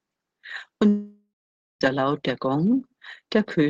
Und sehr laut der Gong, der